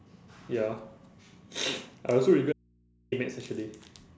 ya I also regret A maths actually